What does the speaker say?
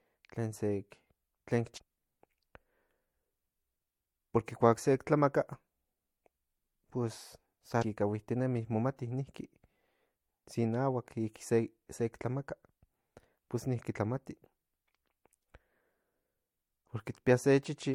tlen secchihuas porque cuac sec tlamaca pos sa kicahuitinemi momatia niki si nahuac sec tlamaca pos niki tlamati porque pía se chichi